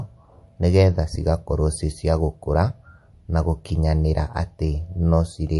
nĩgetha cigakorwo ciĩ cia gũkũra na gũkinyanĩra atĩ no cĩrĩo.